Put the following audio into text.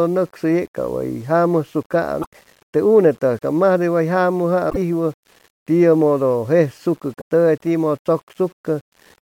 nʉcsʉ yec cap way jamʉsucaam te unetʉgais majde way jamʉjwaam tijwʉ tiʉmodo jessucʉ aputzamʉtʉgay timodo tzʉcsucʉ